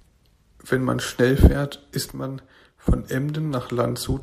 Wenn man schnell fährt, ist man von Emden nach Landshut